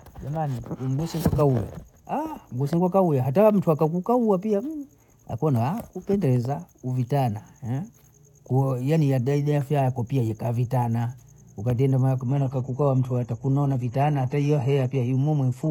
wa nani mgosi huyo kauli mgosi huyo kauya hata mntu akagukauwa pia akaona upendeza uvitana kuo yaani adeijafya yako pia ikavitana ukatendemaka maana kwa kukwaa mtu atakunana vitana ata hiyo hea pia imo mwimfuko,